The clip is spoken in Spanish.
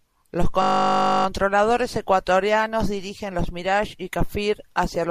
Los controladores ecuatorianos dirigen los Mirage y Kfir hacia